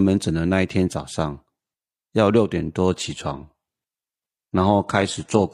门诊的那一天早上，要六点多起床，然后开始坐